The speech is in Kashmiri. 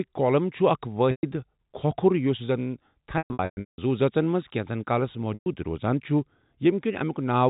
کولَم چھُ اکھ وٲحِد کھوکُھر یُس زَن تھن والین زُو زٲژن منز كینژس كالس موٗجوٗد روزان چُھ ، ییمہِ كِنہِ اَمیُک ناو